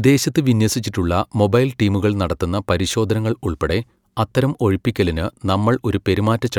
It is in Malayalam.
വിദേശത്ത് വിന്യസിച്ചിട്ടുള്ള മൊബൈൽ ടീമുകൾ നടത്തുന്ന പരിശോധനകൾ ഉൾപ്പെടെ അത്തരം ഒഴിപ്പിക്കലിന് നമ്മൾ ഒരു പെരുമാറ്റച്ചട്ടം